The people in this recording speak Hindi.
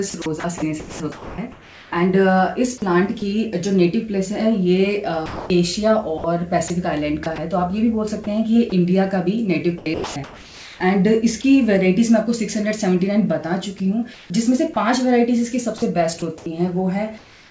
रोजा सीनेसिस होता है एंड uh, इस प्लांट की जो नेटिव प्लेस है ये एशिया uh, और पैसिफिक आइलैंड का है तो आप ये भी बोल सकते हैं कि ये इंडिया का भी नेटिव प्लेस है एंड इसकी वेराइटीज़ मैं आपको 679 बता चुकी हूँ जिसमें से पांच वेराइटीज़ इसकी सबसे बेस्ट होती हैं वो है